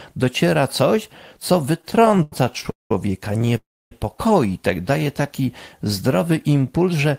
dociera coś, co wytrąca człowieka, niepokoi, tak, daje taki zdrowy impuls, że